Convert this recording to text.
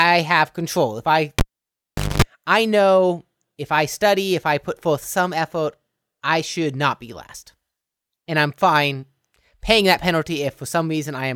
I have control. If I I know if I study, if I put forth some effort, I should not be last. And I'm fine paying that penalty if for some reason I am